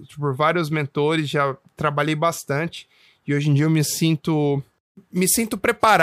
por vários mentores, já trabalhei bastante e hoje em dia eu me sinto me sinto preparado